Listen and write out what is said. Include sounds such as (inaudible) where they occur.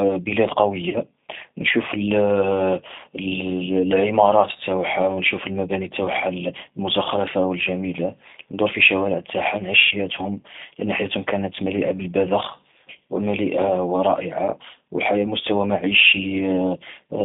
بلاد قوية، نشوف (hesitation) العمارات تاوعها، نشوف المباني تاوعها (hesitation) المزخرفة والجميلة. ندور في شوارع تاعهت نعيش حياتهم، لأن حياتهم كانت مليئة بالبذخ، ومليئة ورائعة، وحياة مستوى معيشي